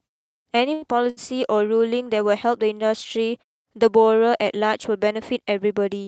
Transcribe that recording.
any policy or ruling that will help the industry the borrower at large will benefit everybody